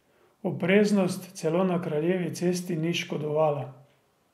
Opreznost celo na kraljevi cesti ni škodovala.